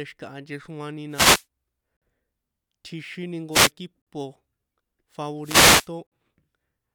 xi̱kaha nchexroani na tjixini jnko equipo favorito